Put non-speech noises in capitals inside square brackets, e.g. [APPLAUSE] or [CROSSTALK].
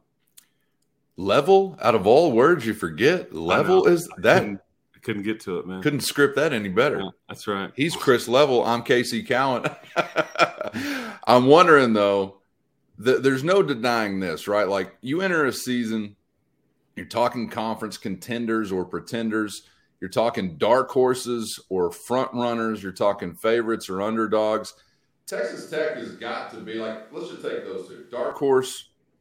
Level, out of all words you forget, level is that. I couldn't, I couldn't get to it, man. Couldn't script that any better. Yeah, that's right. He's Chris Level. I'm Casey Cowan. [LAUGHS] I'm wondering though, th- there's no denying this, right? Like you enter a season, you're talking conference contenders or pretenders you're talking dark horses or front runners. You're talking favorites or underdogs. Texas Tech has got to be like, let's just take those two dark horse